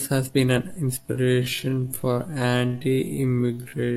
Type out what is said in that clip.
has been an inspiration for anti-immigration